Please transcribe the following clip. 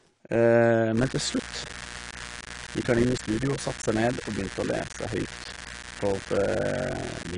Men til slutt gikk han inn i studio og satte seg ned og begynte å lese høyt for